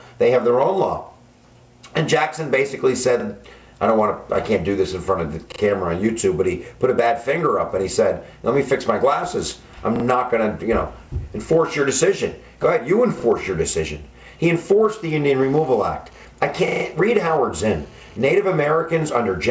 They have their own law. And Jackson basically said, I don't want to, I can't do this in front of the camera on YouTube, but he put a bad finger up and he said, let me fix my glasses. I'm not going to, you know, enforce your decision. Go ahead, you enforce your decision. He enforced the Indian Removal Act. I can't read Howard Zinn. Native Americans under